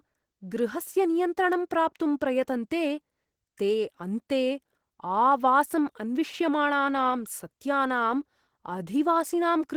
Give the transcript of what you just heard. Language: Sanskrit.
गृहस्य नियन्त्रणं प्राप्तुं प्रयतन्ते, ते अन्ते आवासम् अन्विष्यमाणानां सत्यानाम् अधिवासिनां